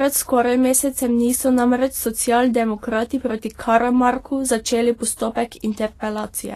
pred skoraj mesecem dni so namreč socialdemokrati proti Karamarku začeli postopek interpelacije.